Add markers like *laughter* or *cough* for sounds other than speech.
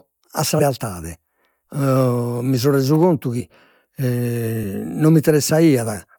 a sa realidade *hesitation* mi so resu contu chi *hesitation* non mi interessaiat